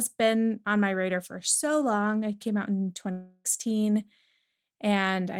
been on my radar for so long. It came out in 2016 and I'd